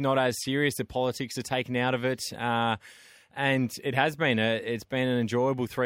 not as serious. The politics are taken out of it. Uh, and it has been a, it's been an enjoyable three